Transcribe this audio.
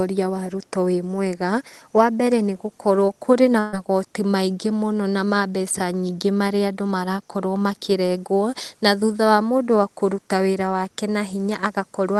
wa Ruto wĩ mwega wambere nĩ gũkorwo kũrĩ na magoti maingĩ mũno na ma mbeca nyingĩ marĩa andũ marakorwo makĩrengwo na thutha wa mũndũ kũruta wĩra wake na hinya agakorwo